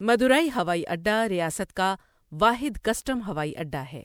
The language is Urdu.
مدورائی ہوائی اڈہ ریاست کا واحد کسٹم ہوائی اڈہ ہے۔